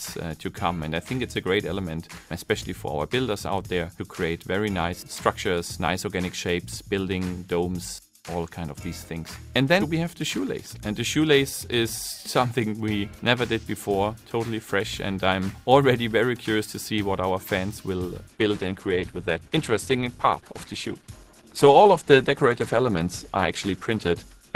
uh, to come and I think it's a great element especially for our builders out there to create very nice structures, nice organic shapes, building domes, all kind of these things. And then we have the shoelace. And the shoelace is something we never did before, totally fresh. And I'm already very curious to see what our fans will build and create with that interesting part of the shoe. So all of the decorative elements are actually printed